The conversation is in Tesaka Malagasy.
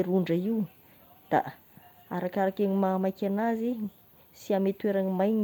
rondra io ohatry arakaraky ny laha meiky anazy sy amin'ny toeragny maigny